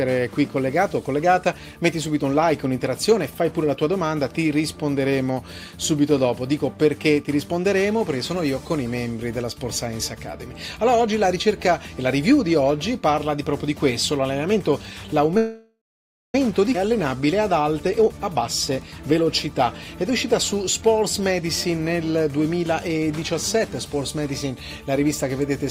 essere qui collegato o collegata, metti subito un like, un'interazione, fai pure la tua domanda, ti risponderemo subito dopo. Dico perché ti risponderemo, perché sono io con i membri della Sport Science Academy. Allora, oggi la ricerca e la review di oggi parla di proprio di questo, l'allenamento, l'aumento di allenabile ad alte o a basse velocità ed è uscita su Sports Medicine nel 2017, Sports Medicine la rivista che vedete